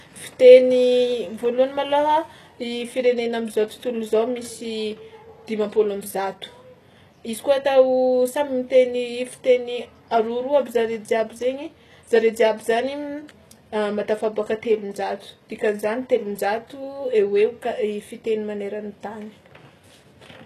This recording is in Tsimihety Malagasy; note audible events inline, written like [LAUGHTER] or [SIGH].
Fiteny voalohany malôha i firenena am'zao tontolo zao misy dimampolo amby zato, izy koa atao samy miteny fiteny roa roa aby zare jiaby zaigny zare jiaby zany [HESITATION] mahatafaboaka telonjatow dikan'zany telonjato eo ho eo ka- i fiteny maneran'ny tany.